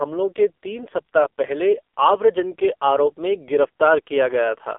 हमलों के तीन सप्ताह पहले आव्रजन के आरोप में गिरफ़्तार किया गया था।